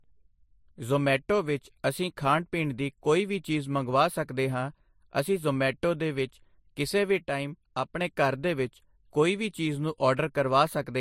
ਜ਼ੋਮੈਟੋ ਵਿੱਚ ਅਸੀਂ ਖਾਣ ਪੀਣ ਦੀ ਕੋਈ ਵੀ ਚੀਜ਼ ਮੰਗਵਾ ਸਕਦੇ ਹਾਂ ਅਸੀਂ ਜੋਮੈਟੋ ਦੇ ਵਿੱਚ ਕਿਸੇ ਵੀ ਟਾਈਮ ਆਪਣੇ ਘਰ ਦੇ ਵਿੱਚ ਕੋਈ ਵੀ ਚੀਜ਼ ਨੂੰ ਔਡਰ ਕਰਵਾ ਸਕਦੇ